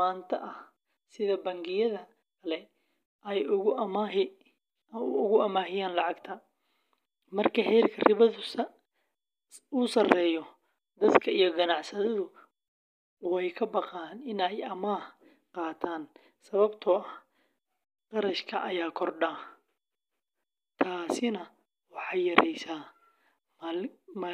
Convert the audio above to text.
tilmaanta ah sida bangiyada kale ay ugu amaahiyaan lacag. Marka heerka ribadu sareeyo, dadka iyo ganacsatadu way ka baqaan in ay amaah qaataan sababtoo ah kharashka ayaa kordha. Taasina waxay yareysaa